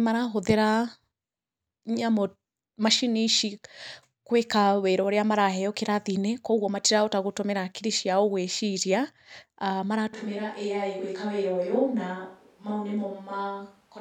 nĩmarahũthĩra, nyamũ, macini ici kwĩka wĩra ũrĩa maraheo kĩrathi-inĩ, koguo matirahota gũtũmĩra hakiri ciao gwĩciria, maratũmĩra AI gwĩka ũndũ ũyũ na mau nĩmo makoretwo